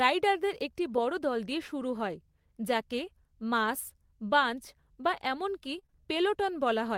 রাইডারদের একটি বড় দল দিয়ে শুরু হয়, যাকে মাস, বাঞ্চ বা এমনকি পেলোটন বলা